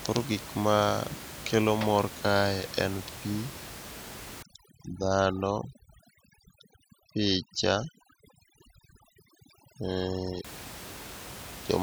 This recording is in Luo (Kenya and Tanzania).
Koro gik makelo mor kae en pi, dhano, picha